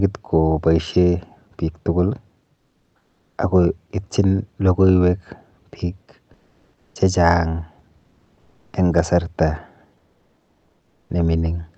koboisie biik tugul ako itching lokoiwek biik che chang eng kasarta nemining